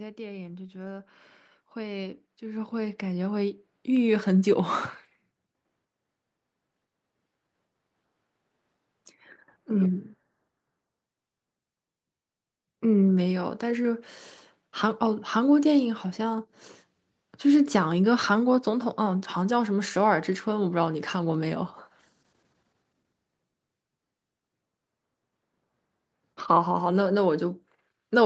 些电影就觉得会就是会感觉会抑郁很久，嗯。嗯，没有，但是韩哦，韩国电影好像就是讲一个韩国总统，嗯，好像叫什么《首尔之春》，我不知道你看过没有。好好好，那那我就那